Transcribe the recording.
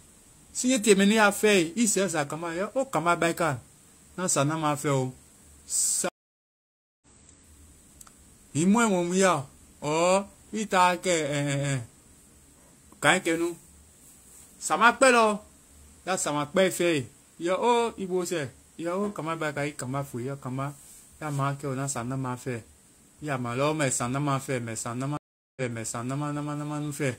siŋje tee mɛ nu ya fɛe, i sɛsaa kambá la, o, kambá baika. Na saŋ nama fɛo. Samaa hiŋi mɔɛmɔ mu i ya <english-or> i ta wa kɛ kaŋɛ kɛ nu, samaa kpɛe lɔɔ. Ya samãa kpɛe fɛe, i yɔ o, i bo sɛ, i yɔ o, kambá i kambá fuue, kambá, yaa ma wa kɛ o. Na saŋ nama fɛ. I ya ma lɔ mɛ saŋ nama fɛ. Mɛ saŋ nama, nama, nama nu fɛ.